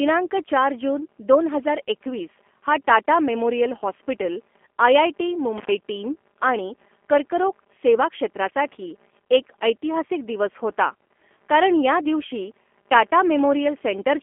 दिनांक चार जून, दोन हजार एकवीस हा Tata memorial hospital, IIT Mumbai team आणि कर्करोग सेवा क्षेत्रासाठी एक ऐतिहासिक दिवस होता, कारण या दिवशी टाटा मेमोरियल सेंटरच्या